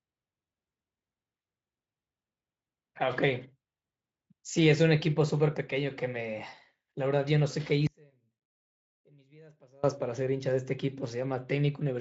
Ah, ok. Sí, es un equipo súper pequeño que me... La verdad, yo no sé qué hice en, en mis vidas pasadas para ser hincha de este equipo. Se llama Técnico